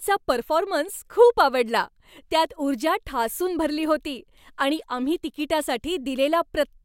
Performance खूप आवडला. त्यात ऊर्जा ठासून भरली होती आणि आम्ही तिकिटासाठी दिलेला प्रत्येक